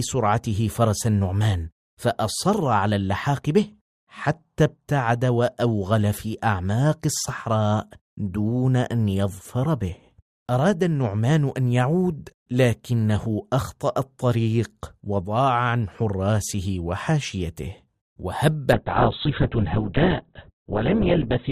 سرعته فرس النعمان فاصر على اللحاق به حتى ابتعد واوغل في اعماق الصحراء دون ان يظفر به اراد النعمان ان يعود لكنه اخطا الطريق وضاع عن حراسه وحاشيته وهبت عاصفه هوجاء ولم يلبث